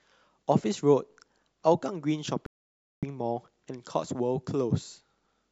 Office Road Hougang Green Shopping Mall and Cotswold Close